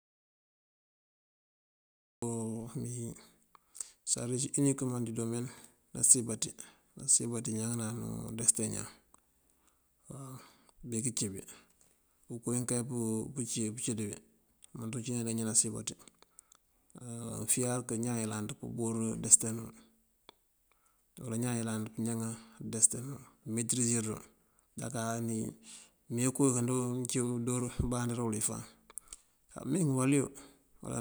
koo mëwín wí sá resi unin këmaŋ ţí domen nasiyam baţí, nasiyam baţí ñankananun destin ñaan waw. Bí kincí bí okoo unkee pëncí dí wí umënţ wun ancína di kañan nasiyam baţí. Mafiyar kë ñaan yëlanţ pëbur desëteŋul uwala ñaan yëlant pëñaŋan desëteŋul. Mëmetërisërël, unjáka ní mee koowí kandoo wí umbandari wël fáan amingu aliwu uwala